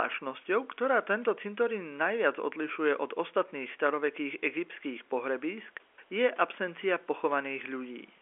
zvláštnosťou, ktorá tento cintorín najviac odlišuje od ostatných starovekých egyptských pohrebísk, je absencia pochovaných ľudí.